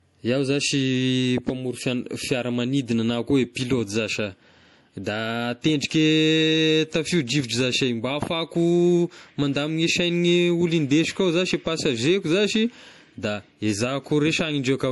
Iaho zashy mpamory fian- fiaramanidigna na koa pilote zah sha, da tendriky tafio-divotra zashy ay, mba ahafahako mandamy gne sain'ny olo indesiko ao zashy, e passager-ko zashy da ezahiko resahina indreo ka